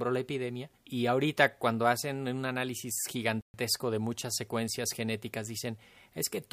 la epidemia y ahorita cuando hacen un análisis gigantesco de muchas secuencias genéticas dicen, es que